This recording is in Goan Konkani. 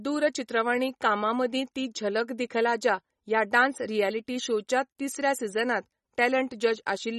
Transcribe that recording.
दूरचित्रवाणी कामां मदीं ती झलक दिखला जा ह्या डान्स रियलिटी शोच्या तिसऱ्या सीझनांत टॅलेंट जज आशिल्ली.